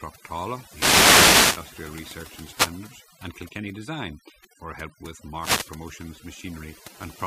Tráchtála, the Institute for Industrial Research and Standards, and Kilkenny Design for help with market promotions, machinery, and